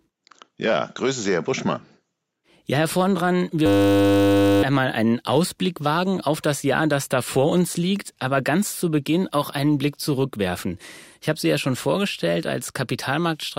Ja, grüße Sie, Herr Buschmann. Ja, Herr vorn dran, wir einmal einen Ausblick wagen auf das Jahr, das da vor uns liegt, aber ganz zu Beginn auch einen Blick zurückwerfen. Ich habe Sie ja schon vorgestellt als Kapitalmarktstrategen